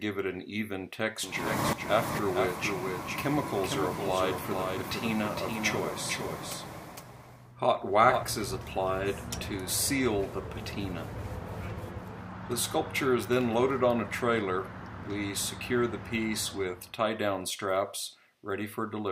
give it an even texture, after which chemicals are applied for the patina of choice. Hot wax is applied to seal the patina. The sculpture is then loaded on a trailer. We secure the piece with tie-down straps ready for